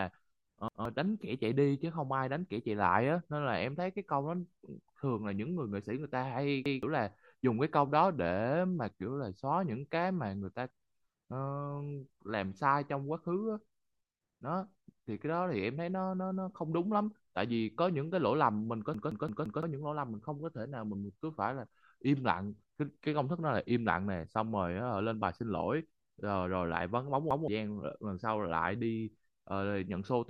là ờ, đánh kẻ chạy đi chứ không ai đánh kẻ chạy lại á nên là em thấy cái câu đó thường là những người nghệ sĩ người ta hay kiểu là dùng cái câu đó để mà kiểu là xóa những cái mà người ta ờ, làm sai trong quá khứ á đó thì cái đó thì em thấy nó nó nó không đúng lắm tại vì có những cái lỗi lầm mình có thể che giấu nhưng mà có những lỗi lầm mình không có thể nào mình cứ phải là im lặng cái, cái công thức đó là im lặng nè xong rồi á, lên bài xin lỗi rồi rồi lại vắng bóng một thời gian lần sau lại đi ờ, nhận show